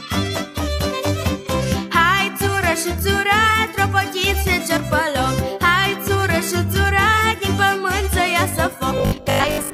Hai, țură și țura, tropotițe, cerpări